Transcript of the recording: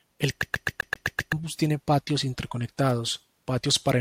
El campus tiene patios interconectados patios para